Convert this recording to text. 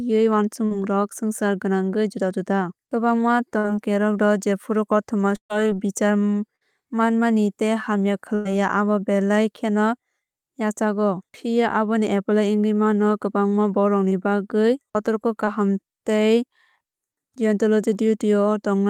twiwi uansukmungrok swngchar gwnangwi juda juda. Kwbangma tong kerongrok jephru kothoma soi bichar manmani tei hamya khlai ya abo belai kheno yachago. Phiya aboni apply wngwi mano kwbangma borokni bagwi. Kotorkuk kaham tei deontology duty o tongnai